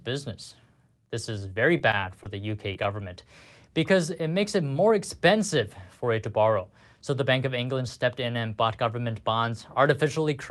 business. This is very bad for the UK government because it makes it more expensive for it to borrow. So the Bank of England stepped in and bought government bonds, artificially